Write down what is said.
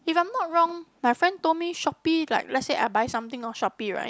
if I'm not wrong my friend told me Shopee like let's say I buy something on Shopee right